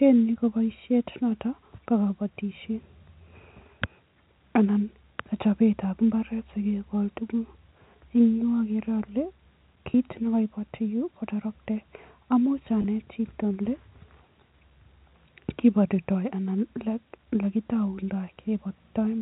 ni ko boisiet noto bo kabatisiet anan chopetab imbaaret sikekol tuguk. Eng yu, ageere ale kiit nekaibati yu ko toroktet, amuchi anet chi ole kibotitoi anan ole kitoundoi kebatitoi